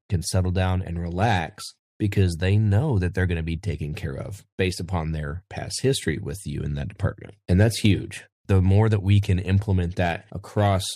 can settle down and relax because they know that they're going to be taken care of based upon their past history with you in that department. And that's huge. The more that we can implement that across